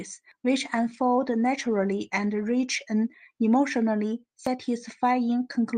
which unfold naturally and reach an emotionally satisfying